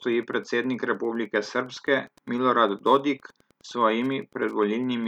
stoji predsednik Republike srbske Milorad Dodik s svojimi predvolilnimi